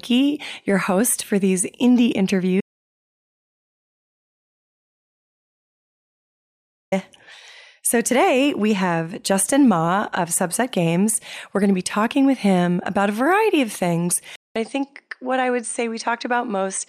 Hunicke, your host for these indie interviews So today we have Justin Ma of Subset Games. We're going to be talking with him about a variety of things, but I think what I would say we talked about most